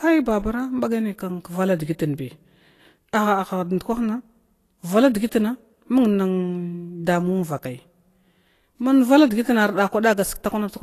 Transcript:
kai babara in bagal nai kvala dgitinbi, aha dukwahna vala digitna mung damun vakaya an vala dgitn ar dakwa daga as takwa astakwa